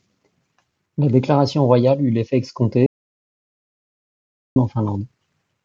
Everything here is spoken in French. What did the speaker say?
La déclaration royale eut l'effet escompté en Finlande.